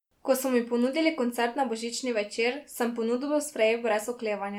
Ko so mi ponudili koncert na božični večer, sem ponudbo sprejel brez oklevanja.